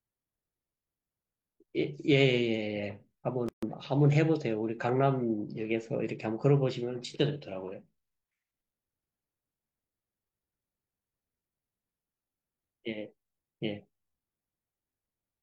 예, 예, 예. 예. 한번, 한번 해보세요. 우리 강남역에서 이렇게 한번 걸어보시면 진짜 좋더라고요. 예, 예,